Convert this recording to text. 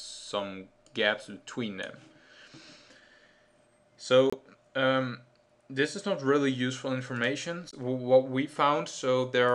some gaps between them. So um, this is not really useful information, what we found. So there